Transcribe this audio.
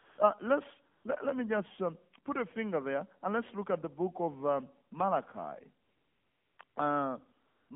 Uh, let's, let, let, me just um, put a finger there and let's look at the book of um, Malachi. Uh,